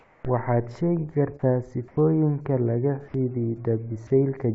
Waxaad sheegi kartaa sifooyinka la xidhiidha biseylka